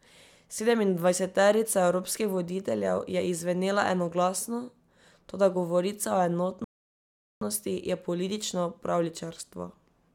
Sedemindvajseterica evropskih voditeljev je izzvenela enoglasno, toda govorica o enotnosti je politično pravljičarstvo.